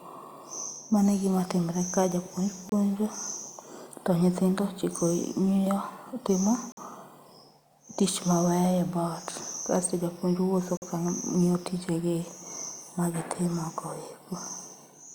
Mano e gima timore kaa, japuonj puonjo to nyithindo chiko, ng'iyo timo tich ma oweyo e board kasto japuonj wuotho ka ng'iyo tije gi ma gitimo go.